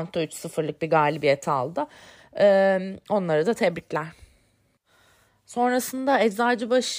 da 3-0'lık bir galibiyet aldı. E, onlara da tebrikler. Sonrasında Eczacıbaşı